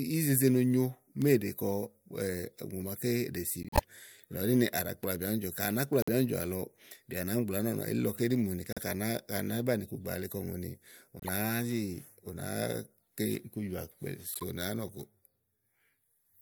ízeze no nyo méèɖe kɔ kɔ ùŋò màaké èzèbìà kàɖi ni à ɖàa kplabìà úni jɔ̀ ka à nàá kplabìà úni jɔ̀ɔ̀ bìà bú nàáá mi gblɔ̀ ánɔ̀nɔ̀ɔ̀ elílɔ ké ɖí mòonìká à nàá ka à nàá banìì iku gbàale kɔ ùŋò ù nàáá zì ù nàáá ke iku jɔ̀à sònìà ánɔ̀kuù